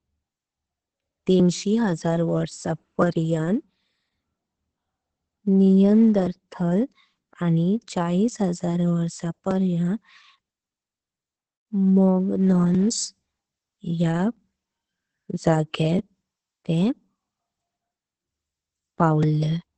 तीनशे हजार वर्षां पर्यंत निअँडरथल आनी चाळीस। हजार वर्षां पर्यंत मॅग्नन्स या जाग्यार पाव्ले।